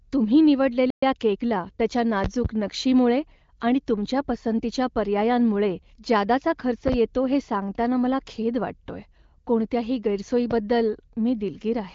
तुम्ही निवडलेल्या केकला त्याच्या नाजूक नक्षीमुळे आणि तुमच्या पसंतीच्या पर्यायांमुळे ज्यादाचा खर्च येतो हे सांगताना मला खेद वाटतोय. कोणत्याही गैरसोयीबद्दल मी दिलगीर आहे.